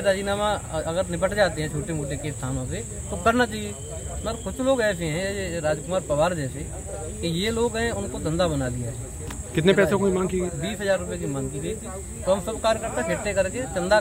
राजीनामा अगर निपट जाते हैं छोटे मोटे के स्थानों से तो करना चाहिए मगर कुछ लोग ऐसे हैं राजकुमार पवार जैसे कि ये लोग हैं उनको धंधा बना दिया है कितने पैसों की मांग की गई बीस हजार रुपये की मांग की गई थी तो हम सब कार्यकर्ता इकट्ठे करके चंदा